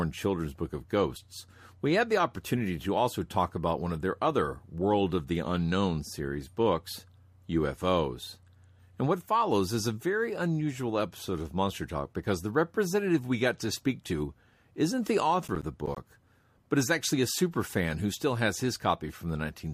Children's Book of Ghosts, we had the opportunity to also talk about one of their other World of the Unknown series books, UFOs. And what follows is a very unusual episode of Monster Talk because the representative we got to speak to isn't the author of the book, but is actually a super fan who still has his copy from the